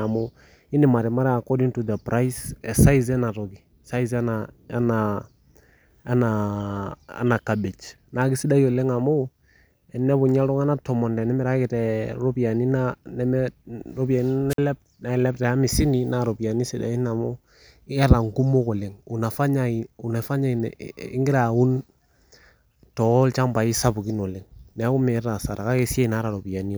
amu edim atimira according to the size ena cabbage naa kisidai oleng amu teninepu ninye iltung'ana tomon tenimiraki too ropiani nailep tee amisini naa eropiani sidain amuu keeta kumok oleng amu egira aun tolchambai sapukin oleng neeku Miata hasara neeku esiai naata eropiani